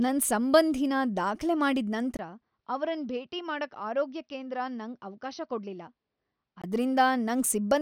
ನನ್ ಸಂಬಂಧಿನ ದಾಖ್ಲೆ ಮಾಡಿದ್ ನಂತ್ರ ಅವರನ್ ಭೇಟಿ ಮಾಡಕ್ ಆರೋಗ್ಯ ಕೇಂದ್ರ ನಂಗ್ ಅವ್ಕಾಶ ಕೊಡ್ಲಿಲ್ಲ. ಅದ್ರಿಂದ ನಂಗ್ ಸಿಬ್ಬಂದಿ